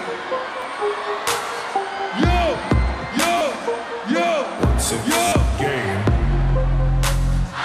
Yo, yo, yo, Game.